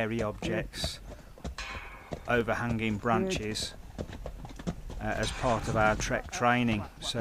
objects, overhanging branches uh, as part of our TREC training.